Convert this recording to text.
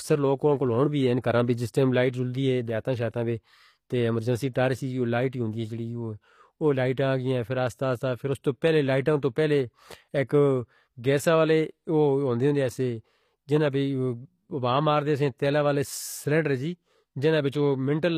اکثر لوگوں کو لوند بھی ہیں ان کرم بھی جس تے لائٹ جلدی ہے دیاتاں شیطان بھی تے امرجنسی تارچہ دیو لائٹ ہی ہوندی ہے جڑی وہ لائٹ آ گئی ہیں۔ پھر آستا آستا پھر اس تو پہلے لائٹ آن تو پہلے ایک گیسہ والے ہوندے ہوندے ایسے جنہاں بھی وباہ مار دے ہیں تیلہ والے سلٹر جیہے جنہاں بچو منٹل